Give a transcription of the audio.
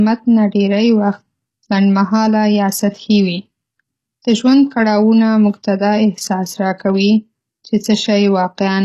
نه ډېری وخت لنډمهاله یا سطحي وي. د ژوند کړاوونه موږ ته دا احساس راکوي چې څه شی واقعا